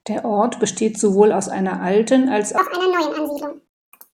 Der Ort besteht sowohl aus einer alten als auch einer neuen Ansiedlung.